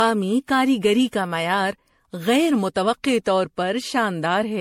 مقامی کاریگری کا معیار غیر متوقع طور پر شاندار